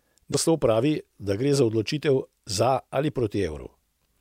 glasov pravi, da gre za odločitev za ali proti evru.